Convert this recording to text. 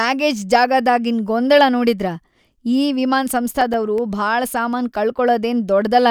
baggage ಜಾಗಾದಾಗಿನ್‌ ಗೊಂದಳ ನೋಡಿದ್ರ, ಈ ವಿಮಾನ್‌ ಸಂಸ್ಥಾದವ್ರು ಭಾಳ ಸಾಮಾನ್ ಕಳಕೊಳದೇನ್‌ ದೊಡದಲ್ಲ